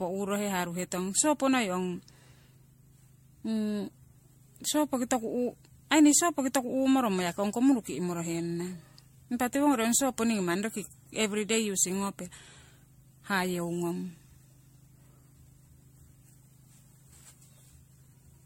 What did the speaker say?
uuroro haruhetong. Sopo noi ong sopoki toku uu aii nii sopoki toku uumoromo manni ong ko munu ki'morohenana. Impa tiwongori ong sopo ningii manni roki every day using ngope hayeungong.